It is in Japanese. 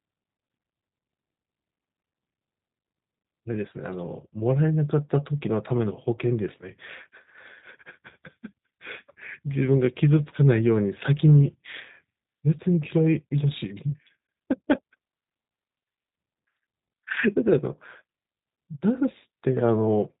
あれですね、あの、もらえなかった時のための保険ですね。自分が傷つかないように先に、別に嫌いらしい。みたいな だってあの、男子ってあの、